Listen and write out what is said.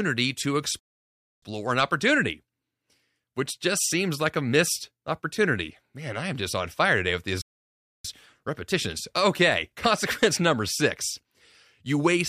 to explore an opportunity, which just seems like a missed opportunity. Man, I am just on fire today with these repetitions. Okay, consequence number six you waste